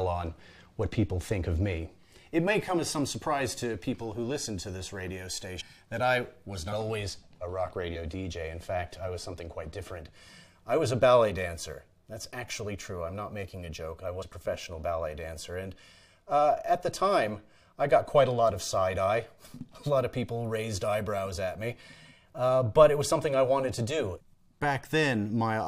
on what people think of me. It may come as some surprise to people who listen to this radio station that I was not always a rock radio DJ. In fact, I was something quite different. I was a ballet dancer. That's actually true. I'm not making a joke. I was a professional ballet dancer. And uh, at the time, I got quite a lot of side eye. a lot of people raised eyebrows at me. Uh, but it was something I wanted to do back then, my